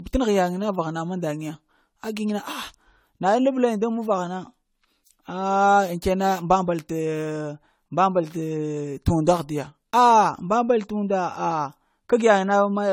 t'negh nayiŋ na va ghana mandaŋ ya a giŋ na ahh na ŋ lablayiŋ da muvagh na ah inten na mba-mbal teh mba-mbal t’ undagh diya aaah mba-mbal t unda aah kag yayiŋ na